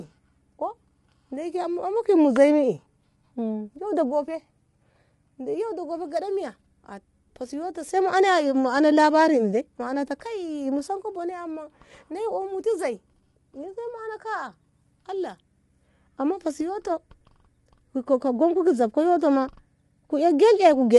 ko deiyi ke unni ki muzimu ke yau da gobe yau da gobe gaɗa miya fete siyoto sai labarini de ana ta kai eh mu sanko bone amman deiyi un muti zui ey zuinemu ka'a amman fasiyoto ko gunmu ka zamti ya'a ku ey galɗe